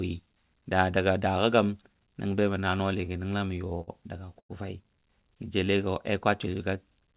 woi. Daga dago nəngo bamə naa nɔɔgo la. mə you gala a kufayi, dago jə jele go ECWA